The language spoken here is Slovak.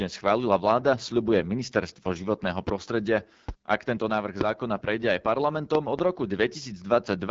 schválila vláda, sľubuje Ministerstvo životného prostredia. Ak tento návrh zákona prejde aj parlamentom, od roku 2022